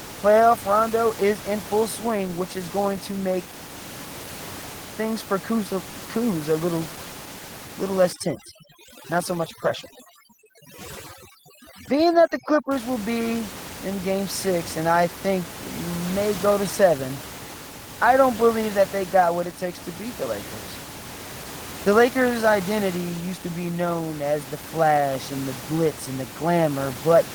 playoff rondo is in full swing, which is going to make things for Kuz, Kuz a little, little less tense, not so much pressure being that the Clippers will be in game six, and I think may go to seven, I don't believe that they got what it takes to beat the Lakers. The Lakers' identity used to be known as the flash and the glitz and the glamour, but